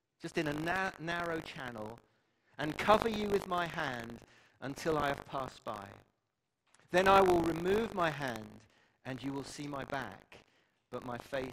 just in a na- narrow channel, and cover you with my hand until I have passed by. Then I will remove my hand, and you will see my back, but my face